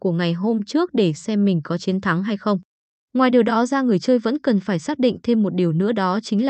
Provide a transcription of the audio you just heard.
của ngày hôm trước để xem mình có chiến thắng hay không. Ngoài điều đó ra người chơi vẫn cần phải xác định thêm một điều nữa đó chính